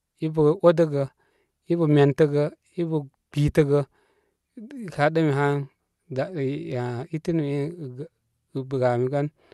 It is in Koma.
i bə odəgə, i pə məntəngə, i kpitəgə haɗi han gami gan